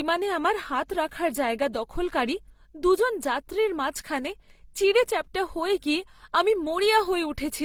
বিমানে আমার হাত রাখার জায়গা দখলকারী দু'জন যাত্রীর মাঝখানে চিঁড়েচ্যাপ্টা হয়ে গিয়ে আমি মরিয়া হয়ে উঠেছিলাম।